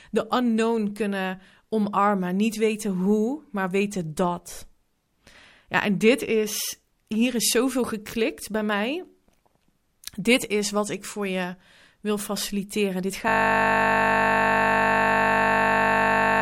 de unknown kunnen omarmen. Niet weten hoe, maar weten dat. Ja, en dit is, hier is zoveel geklikt bij mij. Dit is wat ik voor je wil faciliteren. Dit gaat van